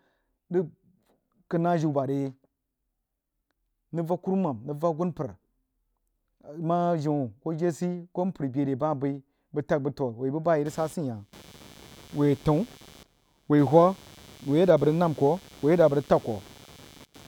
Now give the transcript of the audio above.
rig kən nah jiu bəg a re yai nang vak kuruman nəng vak a gupər mah jima koh jesie koh npər beh re meh bəí bəg fag bəg toh woí bub bah a yi rig sah sidyi hah woi ahəu hoi whaggha woi yadda a bəg rig ndchu kal woi yadda a bəg rig tag koh